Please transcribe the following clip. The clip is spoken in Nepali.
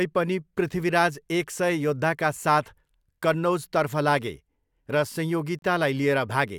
तैपनि, पृथ्वीराज एक सय योद्धाका साथ कन्नौजतर्फ लागे र संयोगितालाई लिएर भागे।